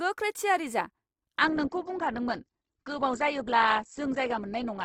गोख्रै थियारि जा! आं नोंखौ बुंखादोंमोन गोबाव जायोब्ला जों जायगा मोननाय नङा!